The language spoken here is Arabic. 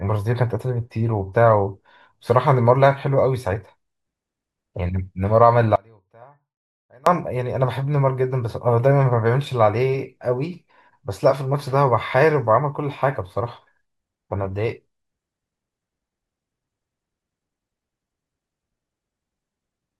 البرازيل كانت قتلت كتير وبتاع بصراحه نيمار لعب حلو قوي ساعتها يعني نيمار عمل اللي نعم يعني انا بحب نيمار جدا بس هو دايما ما بيعملش اللي عليه قوي بس لا في الماتش ده هو حارب وعمل كل حاجه بصراحه فانا اتضايقت